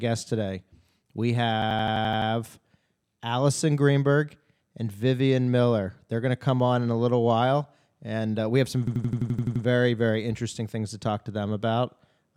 guests today. We have Allison Greenberg and Vivienne Miller. They're going to come on in a little while, and uh, we have some very, very interesting things to talk to them about.